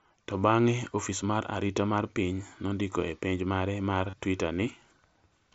to bang’e, Ofis mar Arita mar Piny nondiko e pej mare mar Twitter ni,